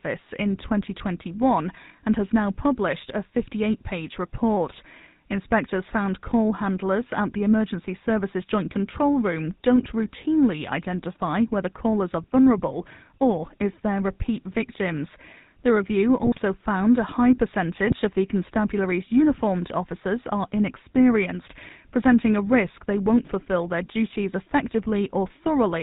service in 2021 and has now published a 58 page report. Inspectors found call handlers at the Emergency Services Joint Control Room don't routinely identify whether callers are vulnerable or if they're repeat victims. The review also found a high percentage of the constabulary's uniformed officers are inexperienced, presenting a risk they won't fulfil their duties effectively or thoroughly,